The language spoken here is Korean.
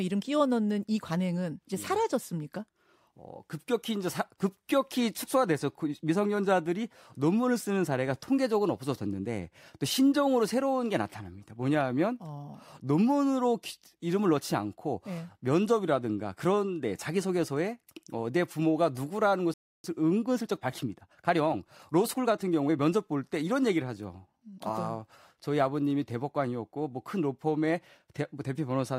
이름 끼워 넣는 이 관행은 이제 예. 사라졌습니까? 어, 급격히 이제 사, 급격히 축소가 돼서 그 미성년자들이 논문을 쓰는 사례가 통계적으로 없어졌는데 또 신종으로 새로운 게 나타납니다. 뭐냐하면 어. 논문으로 기, 이름을 넣지 않고 네. 면접이라든가 그런데 자기소개서에 어, 내 부모가 누구라는 것을 은근슬쩍 밝힙니다. 가령 로스쿨 같은 경우에 면접 볼 때 이런 얘기를 하죠. 아, 저희 아버님이 대법관이었고 뭐 큰 로펌의 대, 뭐 대표 변호사인데